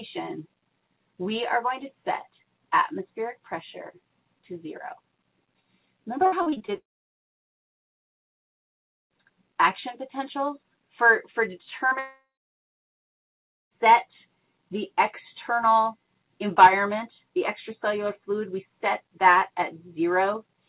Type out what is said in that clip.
we are going to set atmospheric pressure to zero. Remember how we did action potentials? For, for determining set the external environment, the extracellular fluid, we set that at zero,